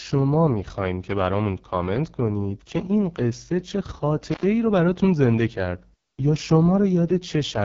شما میخواییم که برامون کامنت کنید که این قصه چه خاطره ای رو براتون زنده کرد یا شما رو یاد چه